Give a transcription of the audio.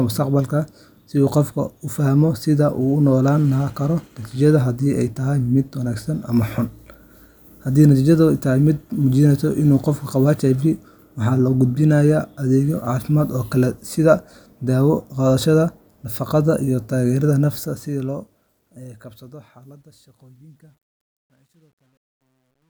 mustaqbalka, si qofku u fahmo sida uu ula noolaan karo natiijada, haddii ay tahay mid wanaagsan ama xun. Haddii natiijadu tahay mid muujinaysa inuu qofku qabo HIVga, waxaa loo gudbiyaa adeegyo caafimaad oo kale sida daawo qaadashada, nafaqada, iyo taageero nafsi ah si uu ula qabsado xaaladda. Shaqooyinkani waxay sidoo kale ku lug